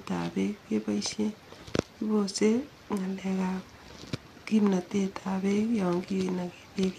peek kepoisien kiposen ng'alekap kimnatetap peek yon kinogi peek